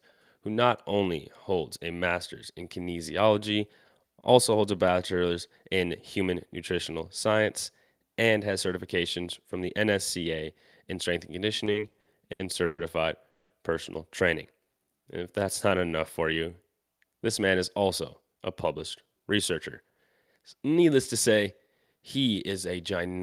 who not only holds a master's in kinesiology, also holds a bachelor's in human nutritional science, and has certifications from the NSCA in strength and conditioning and certified personal training. And if that's not enough for you, this man is also a published researcher. Needless to say, he is a